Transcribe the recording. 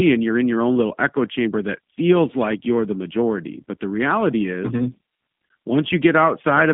and you're in your own little echo chamber that feels like you're the majority. But the reality is, mm-hmm. once you get outside